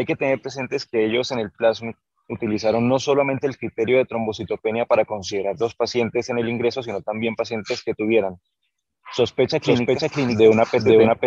que tener presentes que ellos en el plasmic utilizaron no solamente el criterio de trombocitopenia para considerar dos pacientes en el ingreso, sino también pacientes que tuvieran sospecha clínica de una PTT